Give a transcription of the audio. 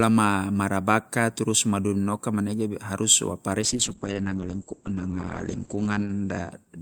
ma- ma rabaka trus ma dun noka manege harus wo parisi supaya nanga lingkungan nanga lingkungan da-